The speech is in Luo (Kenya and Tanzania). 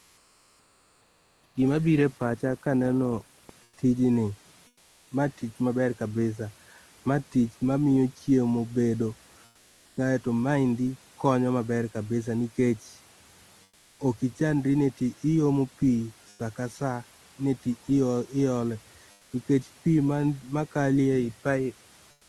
Gima biro epacha kaneno tijni, ma tich maber kabisa. Ma tich mamiyo chiemo bedo, kaeto maendi konyo maber kabisa nikech ok ichandri ni eti iomo pii saka saa ni ati iole nikech pii makalo ei pipe